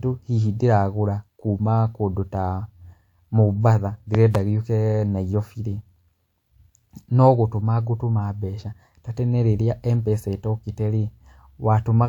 hihi ndĩragũra kuma kũndũ ta Mombasa ndĩrenda gĩũke Nairobi rĩ no gũtũma ngũtũma mbeca. Tene rĩrĩa M-pesa ĩtokĩte rĩ watũmaga